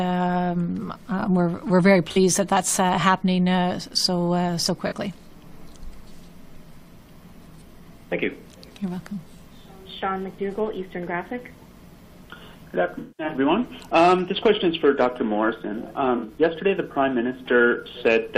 um, um, we're, we're very pleased that that's uh, happening uh, so uh, so quickly. Thank you. You're welcome. Sean McDougall, Eastern Graphic. Good afternoon, everyone. Um, this question is for Dr. Morrison. Um, yesterday, the Prime Minister said